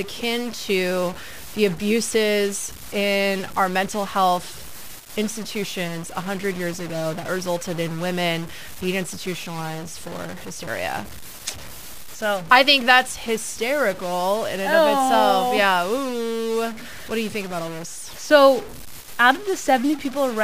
akin to the abuses in our mental health institutions 100 years ago that resulted in women being institutionalized for hysteria. So I think that's hysterical in and oh. of itself. Yeah. Ooh. What do you think about all this? So, out of the 70 people